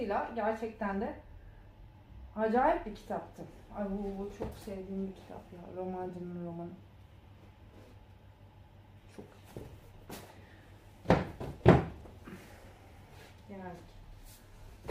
gerçekten de acayip bir kitaptı. Ay bu, bu çok sevdiğim bir kitap ya. Romancının romanı. Çok. Geldik.